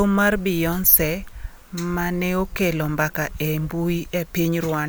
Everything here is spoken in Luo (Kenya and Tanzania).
mar Beyonce maneokelo mbaka e mbui e piny Rwanda